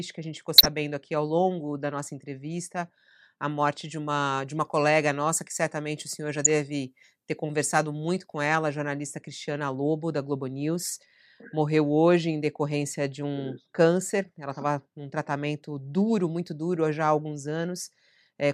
que a gente ficou sabendo aqui ao longo da nossa entrevista, a morte de uma, de uma colega nossa, que certamente o senhor já deve ter conversado muito com ela, a jornalista Cristiana Lobo, da Globo News. Morreu hoje em decorrência de um câncer. Ela estava num tratamento duro, muito duro, já há alguns anos, é,